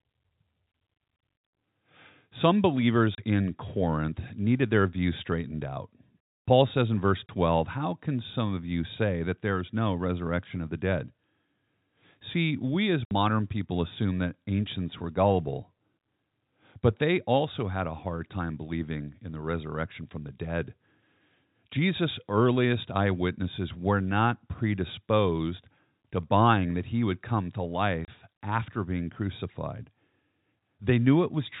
Some believers in Corinth needed their view straightened out. Paul says in verse 12, How can some of you say that there is no resurrection of the dead? See, we as modern people assume that ancients were gullible, but they also had a hard time believing in the resurrection from the dead. Jesus' earliest eyewitnesses were not predisposed to buying that he would come to life after being crucified. They knew it was